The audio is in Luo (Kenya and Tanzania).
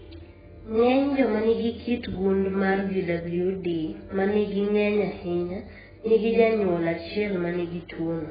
Ng'eny joma nigi kit gund mar VWD ma nigi ng'eny ahinya, nigi janyuol achiel ma nigi tuwono.